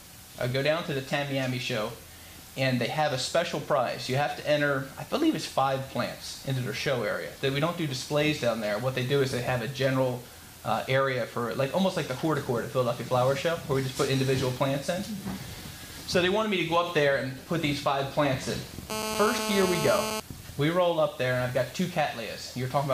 I go down to the Tamiami show, and they have a special prize. You have to enter, I believe it's five plants into their show area. That we don't do displays down there. What they do is they have a general uh, area for like almost like the horticourt at Philadelphia Flower Show, where we just put individual plants in. So they wanted me to go up there and put these five plants in. First year we go, we roll up there and I've got two cattleyas. You're talking